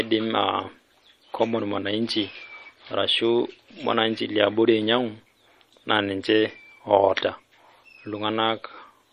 naidim common mwananchi arashu [css] mwananchi liabori ainyiangu naa ninye oota iltunganak